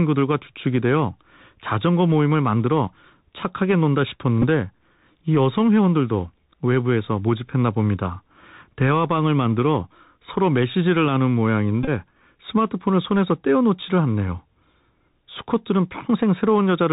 친구들과 주축이 되어 자전거 모임을 만들어 착하게 논다 싶었는데 이 여성 회원들도 외부에서 모집했나 봅니다. 대화방을 만들어 서로 메시지를 나눈 모양인데 스마트폰을 손에서 떼어놓지를 않네요. 수컷들은 평생 새로운 여자를